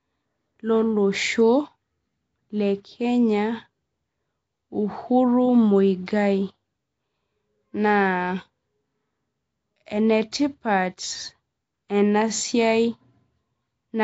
lolosho le kenya Uhuru mwigai naa enetipat ena siai